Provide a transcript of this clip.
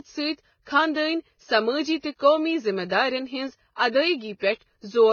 سۭتۍ خاندٲنی، سمٲجی تہٕ قومی ذمہٕ دارین ہنٛز ادٲئیگی پٮ۪ٹھ زور